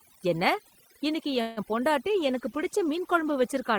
என்ன இன்னைக்கு என் பொண்ட்டாட்டி எனக்கு பிடிச்ச மீன் குழம்பு வச்சுருக்களா!